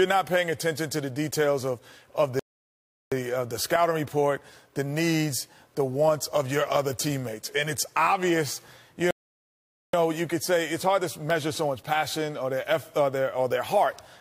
you're not paying attention to the details of, of the, uh, the scouting report, the needs, the wants of your other teammates. And it's obvious, you know, you could say it's hard to measure someone's passion or their, eff- or their, or their heart,